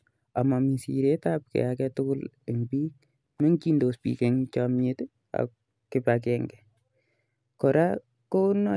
amomii siretabgee agetukul en bik, mengindos bik en chomiet tii ak kipagenge. Koraa ko